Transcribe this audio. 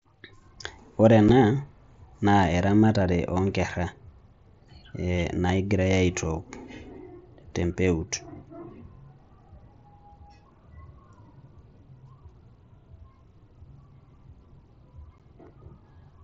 Ore ena, naa eramatare onkerra, nagirai aitook tempeut.